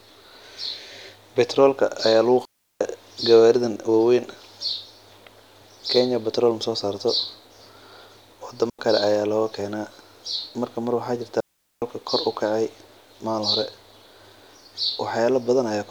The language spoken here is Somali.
Batroolka ayaa lagu garidan wa weyn kenya lagama qodo wadana kale ayaa laga keena marka malin hore